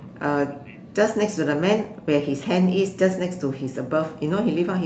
uh just next to the man where his hand is just next to his above you know you lift up